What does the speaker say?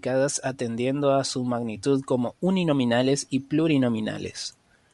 atendiendo a su magnitud, como uninominales y plurinominales.